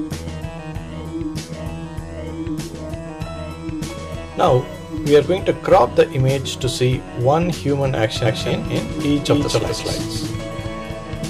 Now we are going to crop the image to see one human action in each of the slides.